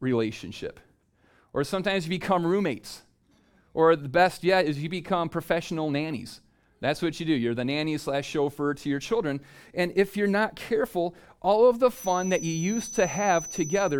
relationship, or sometimes you become roommates, or the best yet is you become professional nannies that's what you do. You're the nanny slash chauffeur to your children. And if you're not careful, all of the fun that you used to have together